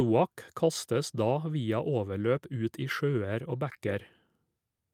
kloakk kastes da via overløp ut i sjøer og bekker.